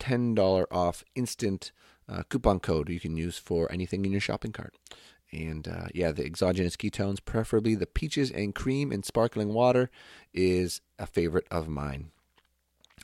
$10 off instant uh, coupon code you can use for anything in your shopping cart. And uh, yeah, the exogenous ketones, preferably the peaches and cream and sparkling water, is a favorite of mine.